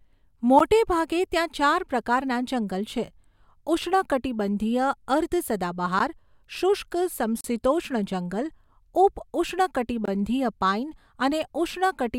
મોટે ભાગે ત્યાં ચાર પ્રકારના જંગલ છે, ઉષ્ણકટિબંધીય અર્ધ સદાબહાર, શુષ્ક સમશીતોષ્ણ જંગલ, ઉપ ઉષ્ણકટિબંધીય પાઇન અને